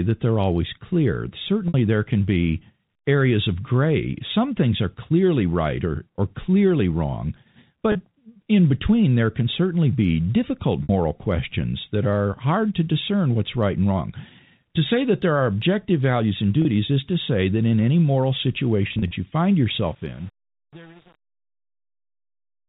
that they're always clear. Certainly, there can be areas of gray. Some things are clearly right or, or clearly wrong, but in between, there can certainly be difficult moral questions that are hard to discern what's right and wrong. To say that there are objective values and duties is to say that in any moral situation that you find yourself in, there is a right thing to do